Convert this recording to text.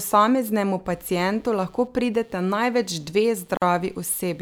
posameznemu pacientu lahko prideta največ dve zdravi osebi.